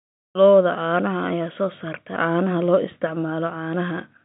Lo'da caanaha ayaa soo saarta caanaha loo isticmaalo caanaha.